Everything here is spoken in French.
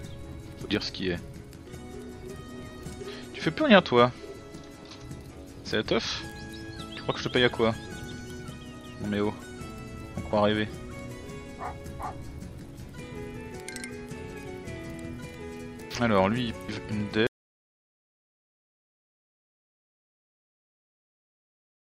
Faut dire ce qui est. Tu fais plus rien toi C'est la teuf Tu crois que je te paye à quoi On mais oh. On croit rêver. Alors lui, il une dette.